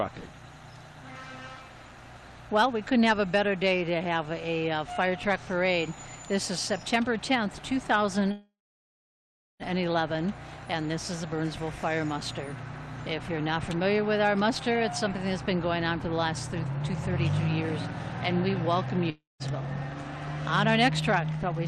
Well, we couldn't have a better day to have a uh, fire truck parade. This is September 10th, 2011, and this is the Burnsville Fire Muster. If you're not familiar with our muster, it's something that's been going on for the last 232 years, and we welcome you Burnsville. On our next truck that we